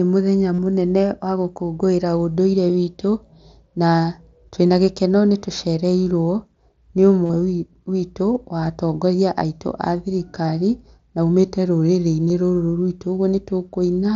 mũthenya mũnene wa gũkũngũĩra ũndũĩre witũ, na twĩna gĩkeno nĩ tũcereirwo nĩ ũmwe witũ, wa atongoria aitũ a thirikari, na aumĩte rũrĩrĩ-inĩ rũrũ rwitũ. Ũguo nĩ tũkũina